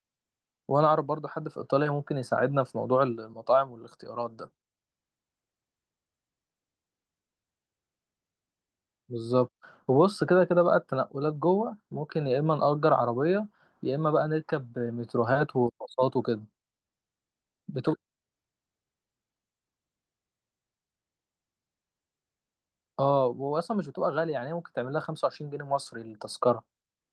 وانا اعرف برضو حد في ايطاليا ممكن يساعدنا في موضوع المطاعم والاختيارات ده بالظبط وبص كده كده بقى التنقلات جوه ممكن يا اما نأجر عربيه يا اما بقى نركب متروهات وباصات وكده اه واصلا مش بتبقى غاليه يعني ممكن تعمل لها 25 جنيه مصري التذكره